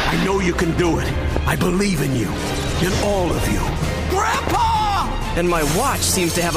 know you can do it. I believe in you. In all of you. Grandpa! And my watch seems to have